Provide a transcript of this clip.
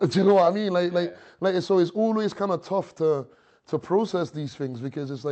Do you know what I mean? Like, yeah. like, like. So it's always kind of tough to to process these things because it's